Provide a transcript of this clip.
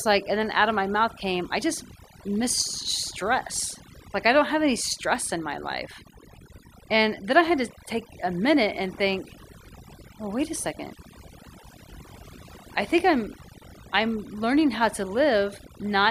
like, and then out of my mouth came, I just Miss stress, Like I don't have any stress in my life. And then I had to take a minute and think, Well, oh, wait a second. I think I'm I'm learning how to live not